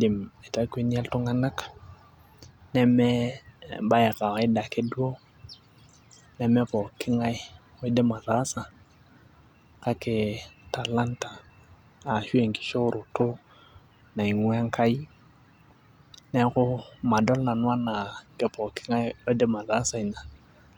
aitakuenia iltung'anak neme ebaye ekawaida ake duo. neme pookin ng'ae oidim ataasa kake talanta ashu enkishooroto naingua Enkai neeku, madol nanu anaa kepooki ng'ae oidim ataasa ina.